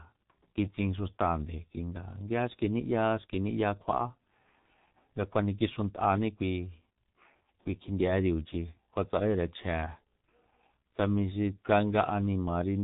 kitsinxuxtáa nga nguije xki ni'ya xki ni'ya kjua'á nga kjuanikixant'ani kui- kui kjindi'e diuchi kjua tsa'ére chje tsa mixi tsanga animari